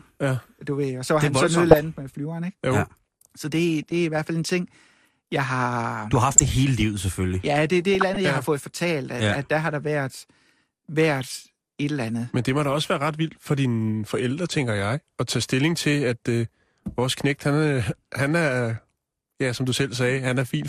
Ja. Du ved, og så var han voldsomt. så nødlandet med flyveren, ikke? Jo. Ja. Så det, det er i hvert fald en ting, jeg har... Du har haft det hele livet, selvfølgelig. Ja, det, det er det eller andet, ja. jeg har fået fortalt, at, ja. at der har der været, været et eller andet. Men det må da også være ret vildt for dine forældre, tænker jeg, at tage stilling til, at øh, vores knægt, han øh, han er, ja, som du selv sagde, han er